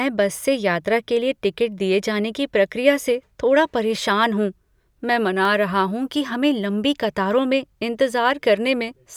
मैं बस से यात्रा के लिए टिकट दिए जाने की प्रक्रिया से थोड़ा परेशान हूँ, मैं मना रहा हूँ कि हमें लंबी कतारों में इंतजार करने में